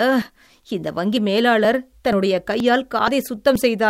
இந்த வங்கி மேலாளர் தன்னுடைய கையால் காதை சுத்தம் செய்தார்.